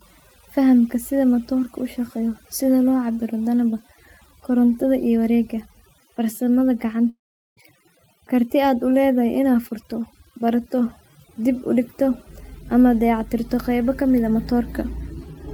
Fahamka sida matoorka u shaqeeyo, sida loo cabirado danaba, korontada iyo wareegga, barsamada gacanta. Kartid aad u leedahay inaa furto, barato, dib uligto ama dayactirto qeyb ka mida matoorka.